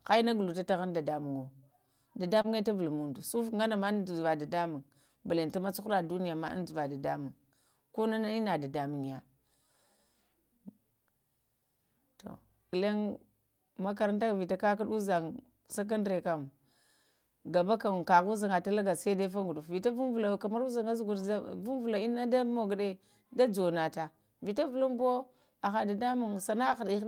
ha inna guluta tahan dadamaŋwo, dadamuŋya tuvulmondo sufu gahama avala dadamaŋm balantanama cuharadunya ma avalada damuŋm kona ma əe ina dadamuŋm to ghulən kakaranta vita kakaɗa uzanŋ sakandriya kam gaba kam kaha ugega talayakam sai-dai fa gudafə, vita vunvulə, kamar uzanga zuguvə vunvula əna damogo ɗə da jonata vita vulanbowo haha dedamuŋm sana'a haɗahənaka